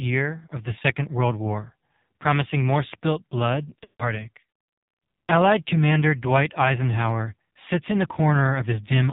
year of the Second World War, promising more spilt blood heartache. Allied Commander Dwight Eisenhower sits in the corner of his dim